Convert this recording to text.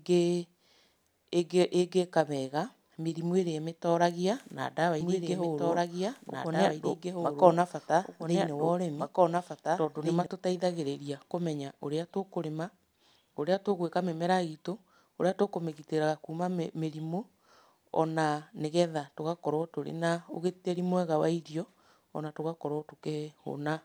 ĩngĩka wega, mĩrimũ ĩrĩa ĩmĩtoragia, na ndawa ĩrĩa ingĩhũrwo, ũguo nĩ andũ makoragwo na bata thĩiniĩ wa ũrĩmi, tondũ nĩmatũteithagĩrĩria kũmenya ũrĩa tũkũrĩma, ũrĩa tũgwĩka mĩmera itũ, ũrĩa tũkũmĩgitĩra kuma mĩrimũ, ona nĩgetha tũgakorwo tũrĩ na ũgitĩri mwega wa irio, ona tũgakorwo tũkĩhũna